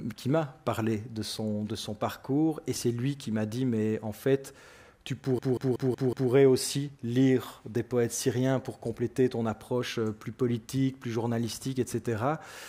qui, m'a parlé de son, de son parcours, et c'est lui qui m'a dit, mais en fait, tu pourrais aussi lire des poètes syriens pour compléter ton approche euh, plus politique, plus journalistique, etc.